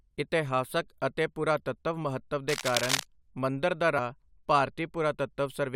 ਇਤਿਹਾਸਕ ਅਤੇ ਪੁਰਾਤੱਤਵ ਮਹੱਤਵ ਦੇ ਕਾਰਨ, ਮੰਦਰ ਦਾ ਰਖਾਅ ਭਾਰਤੀ ਪੁਰਾਤੱਤਵ